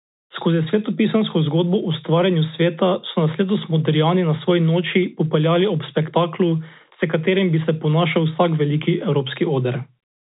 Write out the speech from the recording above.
Skozi svetopisemsko zgodbo o stvarjenju sveta so nas letos Modrijani na svoji Noči popeljali ob spektaklu, s katerim bi se ponašal vsak veliki evropski oder.